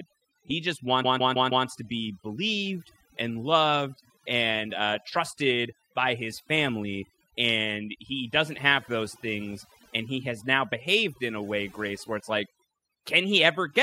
that he just wants to be believed and loved and uh, trusted by his family. And he doesn't have those things. And he has now behaved in a way, Grace, where it's like, can he ever get